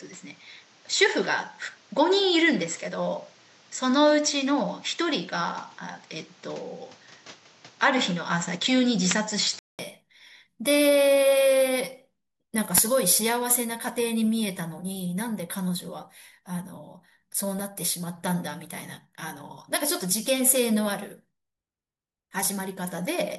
とですね、主婦が5人いるんですけど、そのうちの1人が、あえっと、ある日の朝急に自殺して、で、なんかすごい幸せな家庭に見えたのに、なんで彼女は、あの、そうなってしまったんだ、みたいな、あの、なんかちょっと事件性のある始まり方で、